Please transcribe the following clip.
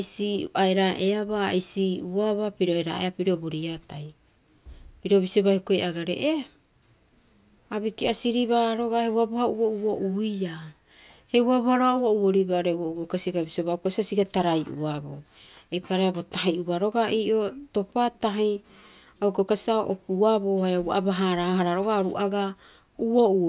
isii a eraa'eabaa, a isii'oabaa, piro eraa'eea piro bo riatai. Piro bisiobaa hioko'i agare, Ee a biki'asiribaa roga'a heuaaboha uo'uo'uiaa. Heuaaboha roga'a o uo'uoribaa oo'ore uo'uo kasi. Aga bisiobaa, a uka bai kasibaa sa siga tarai'oaboo. Eipaareha bo tahi'ua roga'a ii'oo topa tahi, a uka bai kasibaa sa o opuaboo haia ua aba- haarahara roga'a oru agaa uo'uo